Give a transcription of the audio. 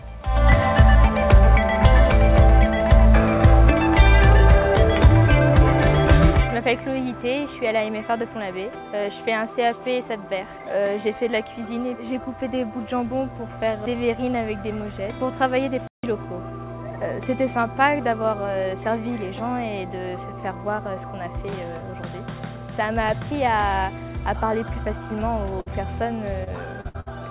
Je m'appelle Chloé Hité, je suis à la MFR de Pont-l'Abbé. Euh, je fais un CAP cette Euh, j'ai fait de la cuisine j'ai coupé des bouts de jambon pour faire des verrines avec des mojettes, pour travailler des produits locaux. Euh, c'était sympa d'avoir euh, servi les gens et de se faire voir ce qu'on a fait aujourd'hui. Ça m'a appris à, à, parler plus facilement aux personnes pour